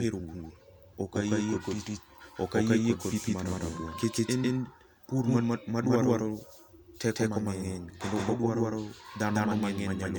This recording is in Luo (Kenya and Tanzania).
mohero pur, ok ayie kod pith mar rabuon, nikech en pur madwaro teko mang'eny kendo odwaro dhano mang'eny manyalo